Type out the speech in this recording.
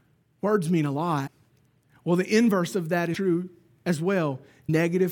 words mean a lot. Well, the inverse of that is true as well. Negative